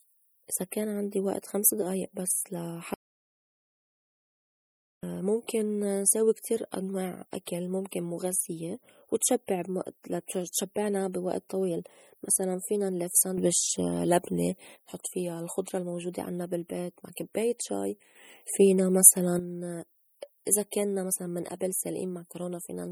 إذا كان عندي وقت خمس دئايئ بس لا حضّر مُمكن نساوي كتير أنواع أكل مُمكن مُغزّية وتشبّع وقت لا تش- تشبّعنا بي وقت طويل مسلاً فينا نلف ساندويش لبنة نحُط فيا الخضرة الموجودة عنّا بالبيت مع كبّاية شاي، فينا مسلاً إذا كنّا مسلاً من أبل سالقين معكرونا فينا